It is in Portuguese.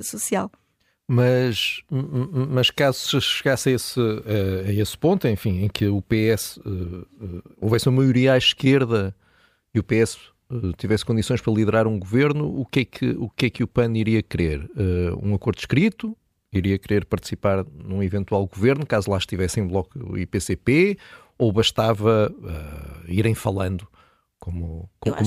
social. Mas, mas caso chegasse a esse, eh, a esse ponto, enfim, em que o PS eh, eh, houvesse uma maioria à esquerda e o PS tivesse condições para liderar um governo, o que é que o, que é que o PAN iria querer? um acordo escrito? Iria querer participar num eventual governo, caso lá estivessem Bloco IPCP Ou bastava uh, irem falando como, como, como